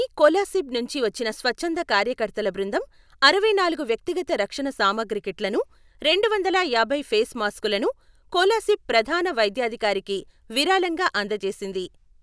కోలాసిబ్ నుంచి వచ్చిన స్వచ్ఛంద కార్యకర్తల బృందం అరవైనాలుగు వ్యక్తిగత రక్షణ సామగ్రి కిట్లను, రెండువందల యాభై ఫేస్ మాస్కులను కోలాసిబ్ ప్రధాన వైద్యాధికారికి విరాళంగా అందజేసింది.